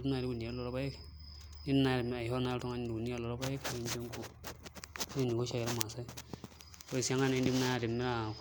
irkuniyiani kumok lorpaek, niidim naai aishoo oltung'ani orkuniyia lorpaek nikincho enkuo enaa eniko oshiake irmaasae ore sii enkae naa iidim sii atimira